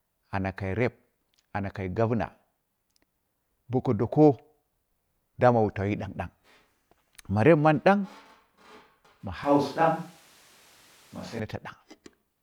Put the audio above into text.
ana kai rep, ana kai gomna boko doko daman wutauwi ɗang ɗang ma reo mani ɗang, ma house ɗang ma senator ɗang,